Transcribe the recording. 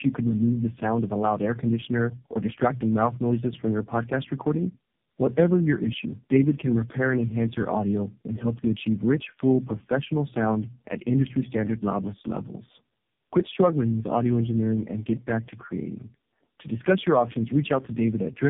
you could remove the sound of a loud air conditioner or distracting mouth noises from your podcast recording? Whatever your issue, David can repair and enhance your audio and help you achieve rich, full, professional sound at industry standard loudness levels. Quit struggling with audio engineering and get back to creating. To discuss your options, reach out to David at